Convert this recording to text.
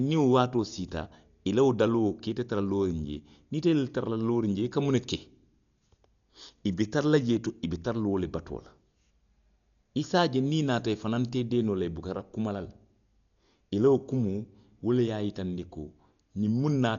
niŋ wo waatoo siita, i la wo daloo ka ite tara looriŋ jee, ite be tara looriŋ jee, i ka muŋ ne ke? I be tara la jee to, i be tara la wo le batoo la. I se a je niŋ i naata, i fanaŋ nu te i dee noo la i bukara la kuma la le. I la wo kumoo, wo le ye a yitandi ko, ňiŋ muŋ naata